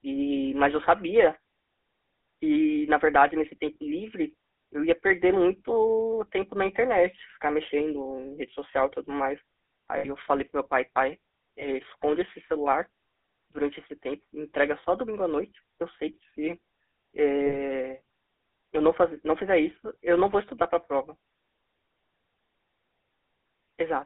E mas eu sabia que na verdade nesse tempo livre eu ia perder muito tempo na internet, ficar mexendo em rede social e tudo mais. Aí eu falei pro meu pai, pai, eh, esconde esse celular durante esse tempo, entrega só domingo à noite. porque Eu sei que se eh, eu não faz, não fizer isso, eu não vou estudar para a prova. Exato.